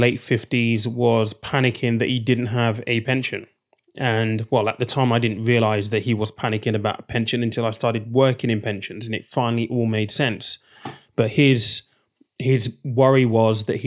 late 50s was panicking that he didn't have a pension. And well, at the time, I didn't realize that he was panicking about a pension until I started working in pensions, and it finally all made sense. But his his worry was that he